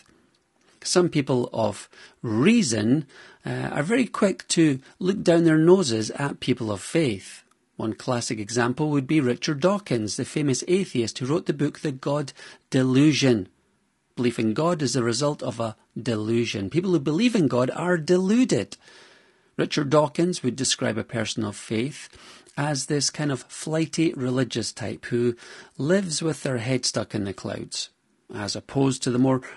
Some people of reason uh, are very quick to look down their noses at people of faith. One classic example would be Richard Dawkins, the famous atheist who wrote the book The God Delusion. Belief in God is the result of a delusion. People who believe in God are deluded. Richard Dawkins would describe a person of faith as this kind of flighty religious type who lives with their head stuck in the clouds, as opposed to the more